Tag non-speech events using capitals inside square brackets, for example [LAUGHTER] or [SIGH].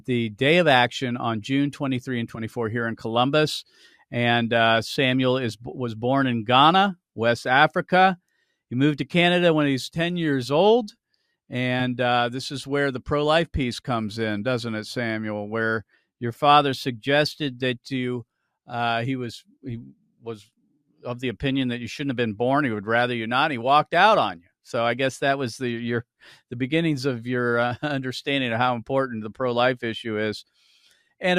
the Day of Action on June 23 and 24 here in Columbus. And uh, Samuel is was born in Ghana, West Africa. He moved to Canada when he was 10 years old, and uh, this is where the pro life piece comes in, doesn't it, Samuel? Where your father suggested that you. Uh, he was he was of the opinion that you shouldn't have been born. He would rather you not. He walked out on you. So I guess that was the your the beginnings of your uh, [LAUGHS] understanding of how important the pro life issue is. And